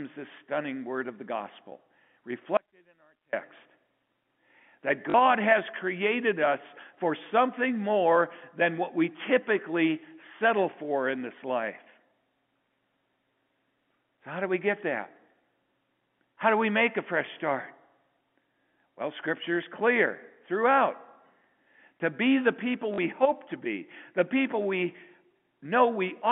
this stunning word of the gospel, reflected text that God has created us for something more than what we typically settle for in this life. So, how do we get that? How do we make a fresh start? Well, Scripture is clear throughout. To be the people we hope to be, the people we know we